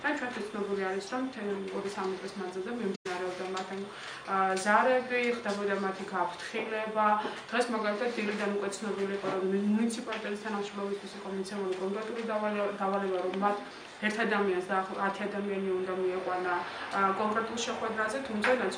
და ჩვენთვის ცნობილი არის რომ თემური სამუდროს მანძილზე მიმდინარეობდა მაგრამ ზარები ხდებოდა მათი გაფრთხილება დღეს მაგალითად დილიდან უკვე ცნობილი იყო რომ მუნიციპალიტეტის თანამშრომლობისთვის იყო მიცემული კონკრეტული დავალება რომ მათ ერთ ადამიანს და 10 ადამიანი უნდა მიეყვანა კონკრეტულ შეხვედრაზე, თუმცა